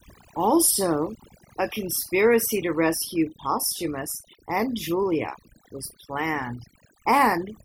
Also, a conspiracy to rescue Postumus and Julia was planned and